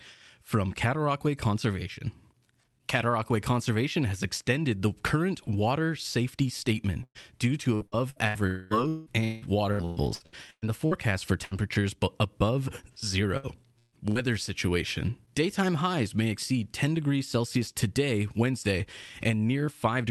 from Cataraqui Conservation. Cataraqui Conservation has extended the current water safety statement due to above average flows and water levels, and the forecast for temperatures above zero. Weather situation Daytime highs may exceed 10 degrees Celsius today, Wednesday, and near 5